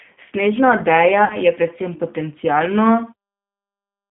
Snežna odeja je predvsem potencialno nestabilna.